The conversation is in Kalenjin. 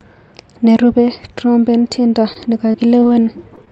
Nerube, trompen tyendo nikakilewen.